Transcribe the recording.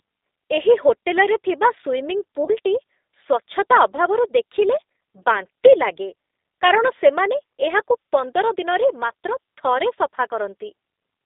ଏହି ହୋଟେଲରେ ଥିବା ସୁଇମିଂ ପୁଲ୍ଟି, ସ୍ୱଚ୍ଛତା ଅଭାବରୁ, ଦେଖିଲେ ବାନ୍ତି ଲାଗେ, କାରଣ ସେମାନେ ଏହାକୁ ପନ୍ଦର ଦିନରେ ମାତ୍ର ଥରେ ସଫା କରନ୍ତି।